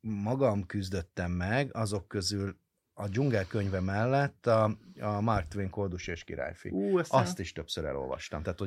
magam küzdöttem meg, azok közül a dzsungelkönyve mellett a, a Mark Twain Koldus és királyfi. Ú, aztán... Azt is többször elolvastam, tehát hogy